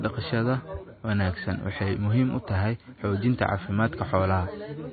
dhaqashada wanaagsan waxay muhiim u tahay xoojinta caafimaadka xoolaha.